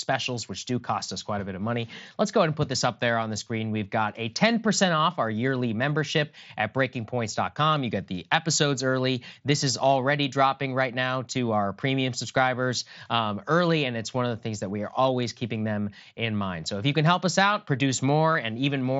specials, which do cost us quite a bit of money, let's go ahead and and put this up there on the screen. We've got a 10% off our yearly membership at breakingpoints.com. You get the episodes early. This is already dropping right now to our premium subscribers um, early, and it's one of the things that we are always keeping them in mind. So if you can help us out, produce more and even more